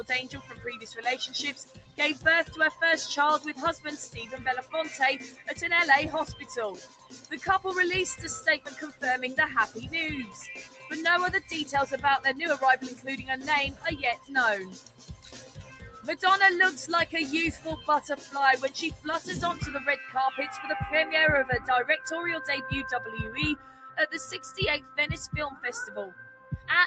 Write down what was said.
old Angel from previous relationships, gave birth to her first child with husband Stephen Belafonte at an LA hospital. The couple released a statement confirming the happy news, but no other details about their new arrival, including her name, are yet known. Madonna looks like a youthful butterfly when she flutters onto the red carpet for the premiere of her directorial debut WE at the 68th Venice Film Festival. At